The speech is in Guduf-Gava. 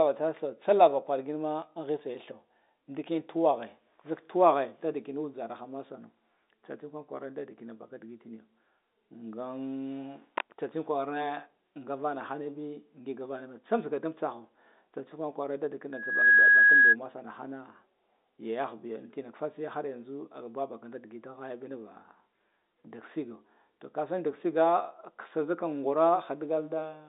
na yatse tsalava kurginma ngig yasa thuw ndigin tuwakhe nzek tuwakhe nda ndigi uzara massana, tsatsefan kwara nala ndigi ngan tsatse kwari nga vanahabe ngig vanabe tsamtsaga nda amtsahu tsatsu hana harru nda dadda kuna amdu hana, massa yakba biya kinan fatsiya hor yanzo haya be nvah dag sigga, toh kasan dag siga kassa ngiyan gura ha dugalda